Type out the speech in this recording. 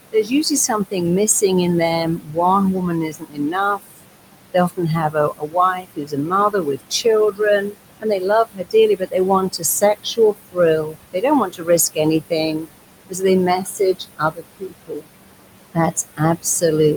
There's usually something missing in them. One woman isn't enough. They often have a, a wife who's a mother with children and they love her dearly, but they want a sexual thrill. They don't want to risk anything. And so they message other people. That's absolutely